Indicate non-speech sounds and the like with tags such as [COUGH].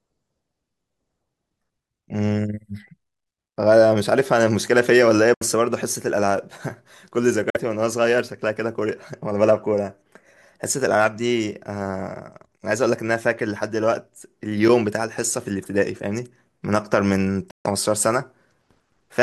مم. أنا مش عارف انا المشكله فيا ولا ايه بس برضه حصه الالعاب [LAUGHS] كل ذكرياتي وانا صغير شكلها كده كوره [LAUGHS] وانا بلعب كوره حصه الالعاب دي آه... أنا عايز اقول لك ان انا فاكر لحد دلوقت اليوم بتاع الحصه في الابتدائي فاهمني من اكتر من بتاع 15 سنه